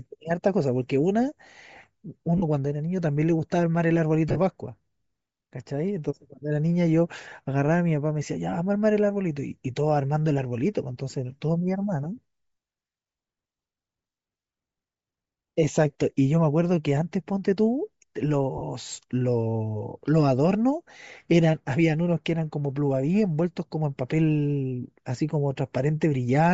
tenía hartas cosas. Porque una, uno cuando era niño también le gustaba armar el arbolito de Pascua. ¿Cachai? Entonces cuando era niña yo agarraba a mi papá me decía, ya, vamos a armar el arbolito. Y, y todos armando el arbolito. pues, Entonces todos mis hermanos. Exacto, y yo me acuerdo que antes, ponte tú, los, lo- los, adornos eran, habían unos que eran como pluvaví envueltos como en papel así como transparente